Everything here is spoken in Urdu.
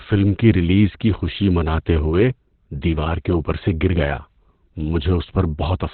فلم کی ریلیز کی خوشی مناتے ہوئے دیوار کے اوپر سے گر گیا۔ مجھے اس پر بہت